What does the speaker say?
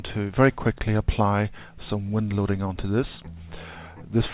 to very quickly apply some wind loading onto this. This